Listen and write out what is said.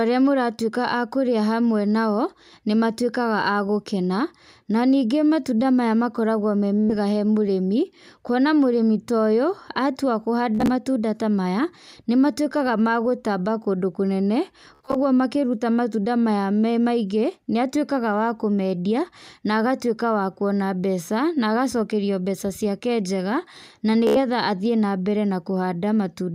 arĩa mũratuĩka a kũrĩa hamwe nao, nĩmatuĩkaga a gũkena, na ningĩ matunda maya makoragwo me mega he mũrimi, kuona mũrĩmi ta ũyũ atua kũhanda matunda ta maya, nĩmatuĩkaga ma gũtamba kũndũ kũnene, koguo makĩruta matunda maya me maingĩ, nĩatuĩkaga wa kũmendia, na agatuĩka wa kuona mbeca, na agacokerio mbeca ciake njega, na nĩgetha athiĩ na mbere na kũhanda matunda